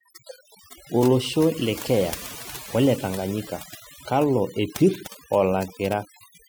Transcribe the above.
Olosho le keya ole Tanganyika kalo epirr olakira